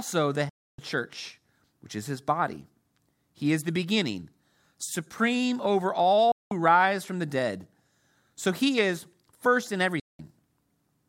also the church, which is his body. He is the beginning, supreme over all who rise from the dead. So he is first in everything.